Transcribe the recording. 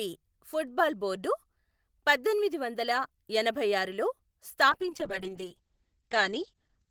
football board పద్దెనిమిది వందల ఎనభైఆరులో స్థాపించబడింది, కానీ